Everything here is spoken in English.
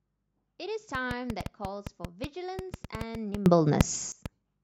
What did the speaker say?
it is a time that calls for vigilance and nimbleness